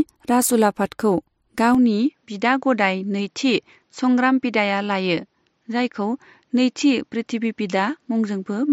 राजउलाफादखौ गावनि बिदा गदाइ नैथि संग्रामपिडाया लायो, जायखौ नैथि पृथ्वीपिडा मुंजोंबो